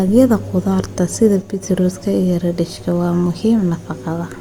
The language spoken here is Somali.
Dalagyada khudradda sida beetroot iyo radish waa muhiim nafaqada.